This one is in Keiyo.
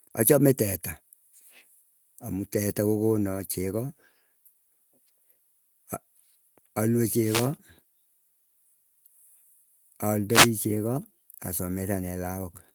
Achame teta amu teta kokona chego. Alue chego, aldai chego asomesane laagok.